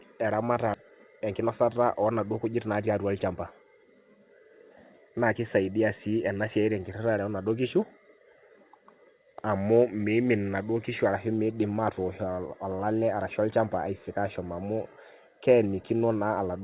eramatare enkinosata oo naduo kujit natii atua olshamba. Naa kisaidia sii ena siai tenkirrirare oonaduo kishu, amu miimim inaduo kishu arashu miidim aatosh olale arashu olchamba aisik aashom amu keenikino naa oladuo